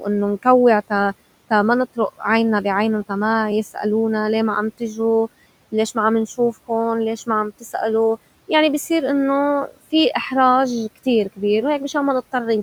إنّو نكوّع تا- تا ما نطرُئ عينّا بي عينون تا ما يسألونا لي ما عم تجو؟ ليش ما عم نشوفكُن؟ ليش ما عم تسألو؟ يعني بصير إنّو في إحراج كتير كبير وهيك مشان ما نضطر